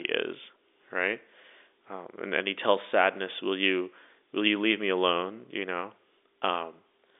is right um, and, and he tells sadness will you will you leave me alone you know um,